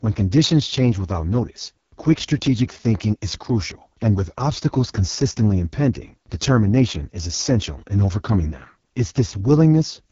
When conditions change without notice, Quick strategic thinking is crucial, and with obstacles consistently impending, determination is essential in overcoming them. It's this willingness,